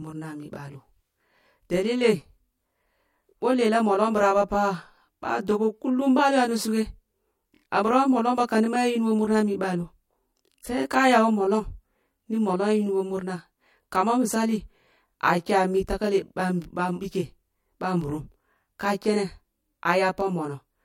muma ami bulo dalile boh lela mollong bira ba fa ban dobo kullum ъalo yani sugeh abira woh mollong ba kam niman ya yuni bo murna ami ъalo sai ka ya wo mollong ni mollong ya yuni boh murna kaman misali akya mi takale bam- bambike banburum ka kene aya pag mono